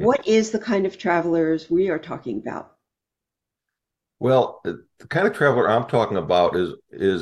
what is the kind of travelers we are talking about? Well, uh, the kind of traveler I'm talking about is is